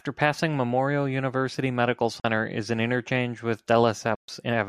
passing Memorial University Medical Center is an interchange with Delesseps